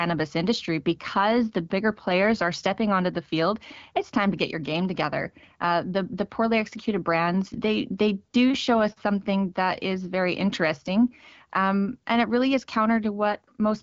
cannabis industry because the bigger players are stepping onto the field. It's time to get your game together. Uh, the the poorly executed brands they they do show us something that is very interesting, um, and it really is counter to what most